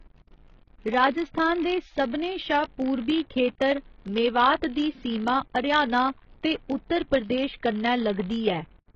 राजस्थान दे सभनें शा पूरबी खेतर मेवात दी सीमा हरियाणा ते उत्तर प्रदेश कन्नै लगदी ऐ।